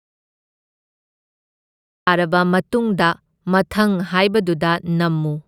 ꯁꯥꯔꯕ ꯃꯇꯨꯡꯗ ꯃꯊꯪ ꯍꯥꯏꯕꯗꯨꯗ ꯅꯝꯃꯨ꯫